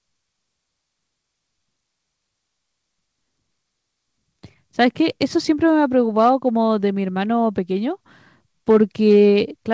¿Sabes qué? Eso siempre me ha preocupado como de mi hermano pequeño, porque,